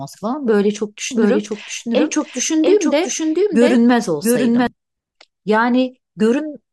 olsa falan. Böyle çok düşünürüm. En çok düşündüğüm de görünmez olsaydım. Yani görün